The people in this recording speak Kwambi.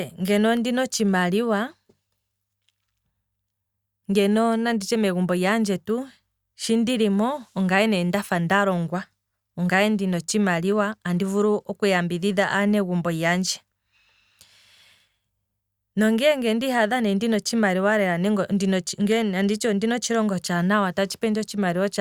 ngeno ondina otshimaliwa, ngeno nanditye megumbo lyaandjetu shi ndilimo ongaye ne ndafa ndalongwa, ongaye ndina otshimaliwa andi vulu oku yambidhidha aanegumbo yandje, nonge lela ndihadha ndina otshimaliwa, nanditye ondina otshilonga otshaanawa lela tshi pendje otshimaliwa